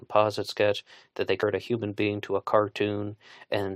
composite sketch, that they compared a human being to a cartoon, and